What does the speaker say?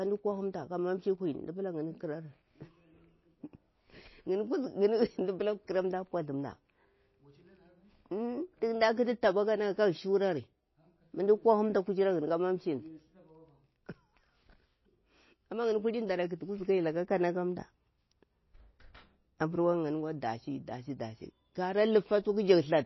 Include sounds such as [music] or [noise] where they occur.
kaɗi kwahum ta ka mamshi huw ndipla [laughs] karamɗa, khatani nɗa a pulah nɗa tan ɗah kuthuh taba kandi nalaga kahgu shurari nɗa kwahamta ƙaciraga ka mamshine, amma ngni nɗah, kuthih kuzuku lakah khan nalah mɗa abarwa dahchi ɗa- chi kwara laffa tsu khajak thlata